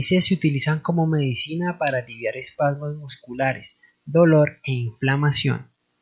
raíces se utilizan como medicina para aliviar espasmos musculares, dolor e inflamación.